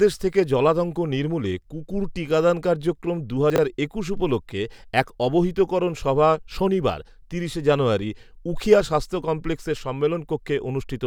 থেকে জলাতঙ্ক নির্মূলে কুকুর টিকাদান কার্যক্রম দুহাজার একুশ উপলক্ষে এক অবহিতকরণ সভা শনিবার তিরিশে জানুয়ারি. উখিয়া স্বাস্থ্য কমপ্লেক্সের সম্মেলন কক্ষে অনুষ্ঠিত